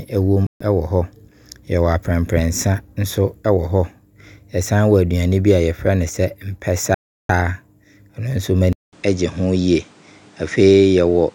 wom ɛwɔ hɔ. Yɛwɔ Aprɛprɛnsa nso ɛwɔ hɔ. Yɛsane wo aduane bi a yɛfrɛ no sɛ mpɛsaa, ɛno nso m'ani gye ho yie. Afei yɛwɔ